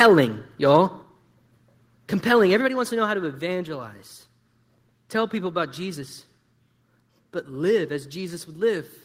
y'all, compelling, everybody wants to know how to evangelize, tell people about Jesus, but live as Jesus would live.